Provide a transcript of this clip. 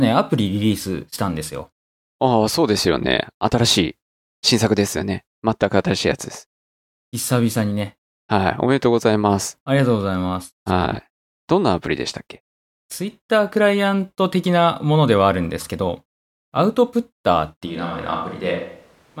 ね、アプリリリースしたんですよ。ああ、そうですよね。新しい。新作ですよね。全く新しいやつです。久々にね。はい。おめでとうございます。ありがとうございます。はい。どんなアプリでしたっけツイッタークライアント的なものではあるんですけど、アウトプッターっていう名前のアプリで、ま